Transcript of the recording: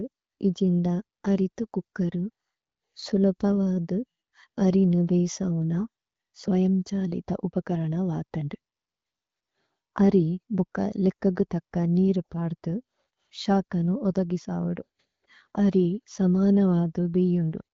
ഇജിന്ദ അരിതു കുക്കരു സുലപവദു അരിനു ബേഇസഓന സ്വയമ് ഛലിത ഉപകരന വഥന്ദു। അരി ബുക ലേക്കഗു തക്ക നീരുപദു ശകനു ഓദഗിസവദു। അരി സമനവദു ബേഇഉന്ദു।